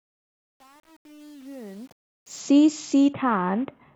Tan Biyun C C Tan